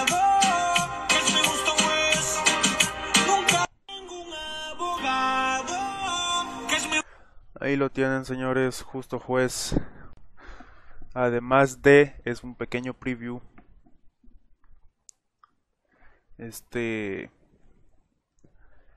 lo tienen, señores, justo juez. Además de, es un pequeño preview. Este...